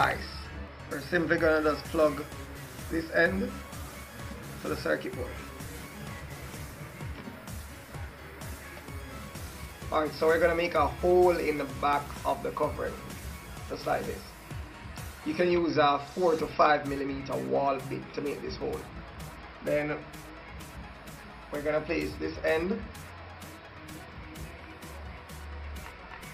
We're simply gonna just plug this end to the circuit board. Alright, so we're gonna make a hole in the back of the covering, just like this. You can use a 4 to 5 millimeter wall bit to make this hole. Then we're gonna place this end